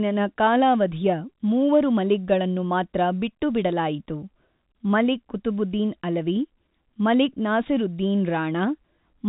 ಕಾಲಾವಧಿಯ ಮೂವರು ಮಲಿಕ್‌ಗಳನ್ನು ಮಾತ್ರ ಬಿಟ್ಟು ಬಿಡಲಾಯಿತು ಮಲಿಕ್ ಕುತುಬುದ್ದೀನ್ ಅಲವಿ, ಮಲಿಕ್ ನಾಸೀರುದ್ದೀನ್ ರಾಣಾ,